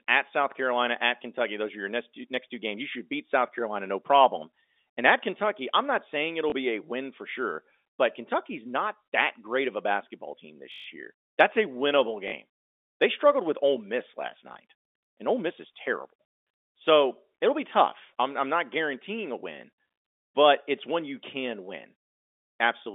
at south carolina at kentucky those are your next two, next two games you should beat south carolina no problem and at kentucky i'm not saying it'll be a win for sure but kentucky's not that great of a basketball team this year that's a winnable game they struggled with Ole Miss last night, and Ole Miss is terrible. So it'll be tough. I'm, I'm not guaranteeing a win, but it's one you can win. Absolutely.